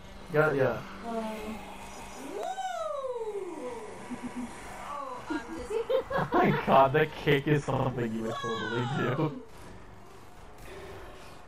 you gotta, yeah. Uh... oh, oh, oh my god, the kick is something you would totally do.